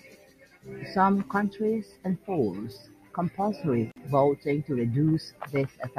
Some countries enforce compulsory voting to reduce this